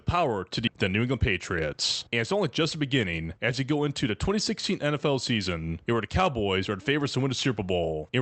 power to the New England Patriots. And it's only just the beginning as you go into the 2016 NFL season, where the Cowboys are in favorites to win the Super Bowl, and